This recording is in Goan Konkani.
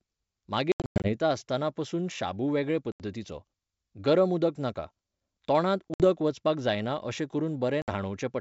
मागीर न्हणयता आसतना पसून शाबू वेगळे पध्दतीचो. गरम उदक नाका. तोंडात उदक वचपाक जायना अशें करुन बरें न्हाणोवचे